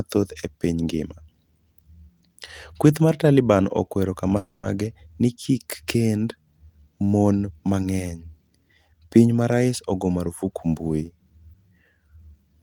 mathoth e piny ngima. Kweth mar Taliban okwero kamanda mage ni kikkend mon mang'eny. piny ma rais ogo marufuku mbui.